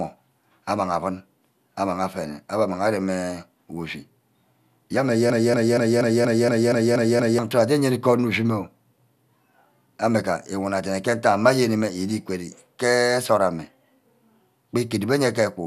amang aven, amang afene abbe amang arem ushi, nyameh nne anim mfait nyene kubo onor ushi mme oh amaga iwona dene mme ayene mme ire quere ke nsort ama, mme iki irem-me-nne ke eku,